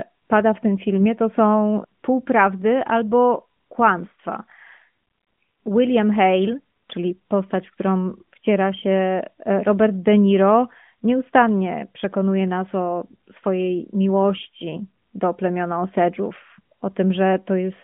pada w tym filmie, to są półprawdy albo kłamstwa. William Hale, czyli postać, w którą wciera się Robert De Niro, Nieustannie przekonuje nas o swojej miłości do plemiona Osedżów, o tym, że to jest